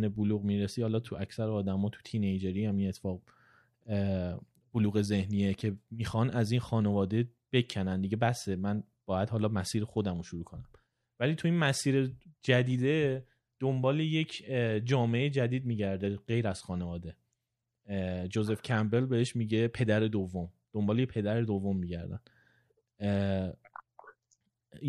بلوغ میرسی حالا تو اکثر آدما تو تینیجری هم این اتفاق بلوغ ذهنیه که میخوان از این خانواده بکنن دیگه بسه من باید حالا مسیر خودم رو شروع کنم ولی تو این مسیر جدیده دنبال یک جامعه جدید میگرده غیر از خانواده جوزف کمبل بهش میگه پدر دوم دنبال یه پدر دوم میگردن یه